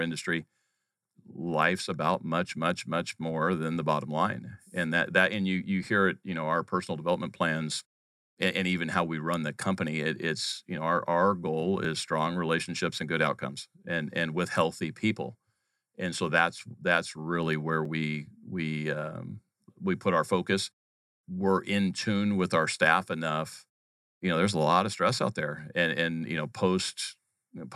industry life's about much much much more than the bottom line and that that and you you hear it you know our personal development plans and, and even how we run the company it, it's you know our our goal is strong relationships and good outcomes and and with healthy people and so that's that's really where we we um, we put our focus we're in tune with our staff enough you know there's a lot of stress out there and and you know post